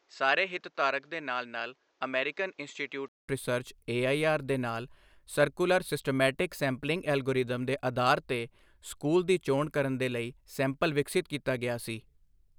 ਸਾਰੇ ਹਿਤਧਾਰਕ ਦੇ ਨਾਲ ਨਾਲ American institute of research AIR ਦੇ ਨਾਲ ਸਰਕੁਲਰ ਸਿਸਟੇਮੈਟਿਕ ਸੈਂਪਲਿੰਗ ਐਲਗੋਰਿਥਮ ਦੇ ਅਧਾਰ ਤੇ ਸਕੂਲ ਦੀ ਚੋਣ ਕਰਨ ਦੇ ਲਈ ਸੈਂਪਲ ਵਿਕਸਿਤ ਕੀਤਾ ਗਿਆ ਸੀ।